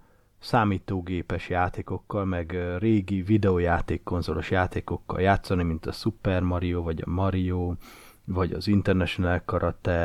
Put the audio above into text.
számítógépes játékokkal, meg régi videójáték konzolos játékokkal játszani, mint a Super Mario, vagy a Mario, vagy az International Karate,